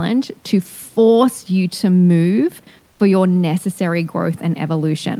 to force you to move for your necessary growth and evolution.